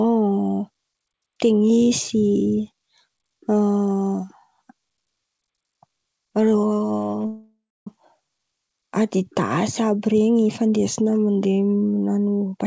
talon, tenisy, ro adidasy àby ren̈y fandesina mandeha man̈ano